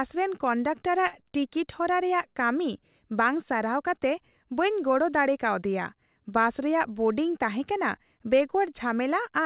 ᱨᱮᱱ ᱠᱚᱱᱰᱚᱠᱴᱟᱨᱟᱜ ᱴᱤᱠᱤᱴ ᱦᱚᱨᱟ ᱨᱮᱭᱟᱜ ᱠᱟᱹᱢᱤ ᱵᱟᱝ ᱥᱟᱨᱦᱟᱣ ᱠᱟᱛᱮ ᱵᱟᱹᱧ ᱜᱚᱲᱚ ᱫᱟᱲᱮ ᱠᱟᱣᱫᱮᱭᱟ ᱾ ᱵᱟᱥ ᱨᱮᱭᱟᱜ ᱵᱳᱨᱰᱤᱝ ᱛᱟᱦᱮᱸ ᱠᱟᱱᱟ ᱵᱮᱜᱚᱨ ᱡᱷᱟᱢᱮᱞᱟ ᱟᱨ